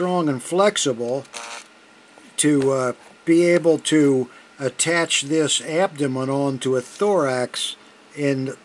strong and flexible to uh, be able to attach this abdomen onto a thorax in